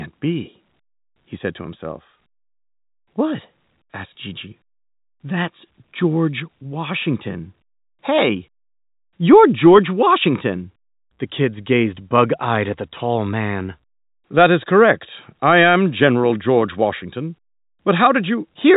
be, he said to himself. What? asked Gigi. That's George Washington. Hey, you're George Washington. The kids gazed bug eyed at the tall man. That is correct. I am General George Washington. But how did you. Here,